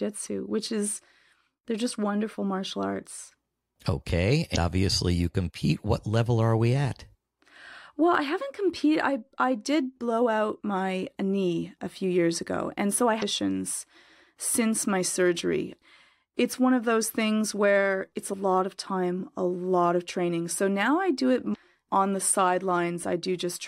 Jitsu, which is they're just wonderful martial arts. Okay, obviously you compete. What level are we at? Well, I haven't competed. I, I did blow out my knee a few years ago. And so I competitions since my surgery. It's one of those things where it's lot of time, a lot of training. So now I do it on the sidelines. I do just